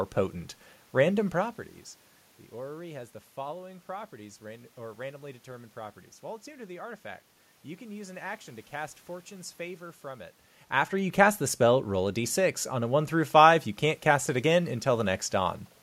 potent. Random properties. The orrery has the following properties ran- or randomly determined properties. While attuned to the artifact, you can use an action to cast Fortune's Favor from it. After you cast the spell, roll a d6. On a 1 through 5, you can't cast it again until the next dawn.